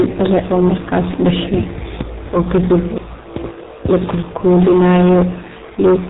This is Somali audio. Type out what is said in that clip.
ladale oo markaas dashe oo kadib lakolkolinayo loo